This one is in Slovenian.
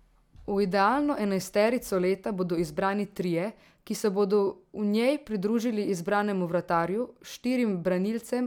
V idealno enajsterico leta bodo izbrani trije, ki se bodo v njej pridružili izbranemu vratarju, štirim branilcem